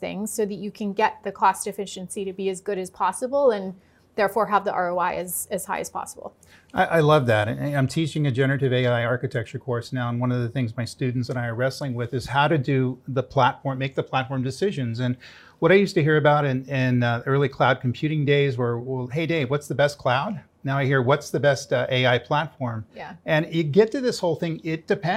things so that you can get the cost efficiency to be as good as possible and therefore have the ROI as, as high as possible. I, I love that. I'm teaching a generative AI architecture course now, and one of the things my students and I are wrestling with is how to do the platform, make the platform decisions. And what I used to hear about in, in uh, early cloud computing days were, well, hey, Dave, what's the best cloud? Now I hear, what's the best uh, AI platform? Yeah. And you get to this whole thing, it